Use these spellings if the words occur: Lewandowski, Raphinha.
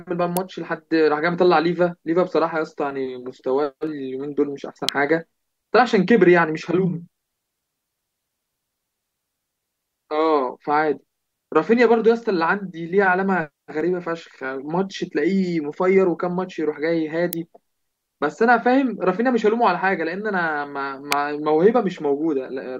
بقى الماتش لحد راح جاي مطلع ليفا ليفا بصراحه يا اسطى يعني مستواه اليومين دول مش احسن حاجه ده عشان كبر يعني مش هلوم اه فعادي رافينيا برضو يا اسطى اللي عندي ليه علامه غريبه فشخ ماتش تلاقيه مفير وكم ماتش يروح جاي هادي بس انا فاهم رافينيا مش هلومه على حاجه لان انا ما ما موهبه مش موجوده لا، ر-